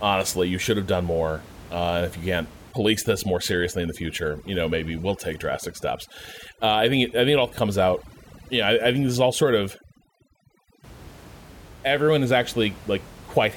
honestly, you should have done more. Uh, and if you can't police this more seriously in the future, you know, maybe we'll take drastic steps. Uh, I think it, I think it all comes out. You know, I, I think this is all sort of everyone is actually like quite